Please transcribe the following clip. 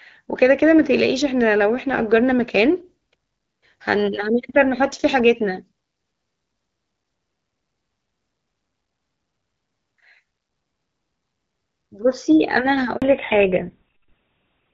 وكده كده ما تقلقيش احنا لو احنا اجرنا مكان هن... هنقدر نحط فيه حاجتنا بصي انا هقولك حاجة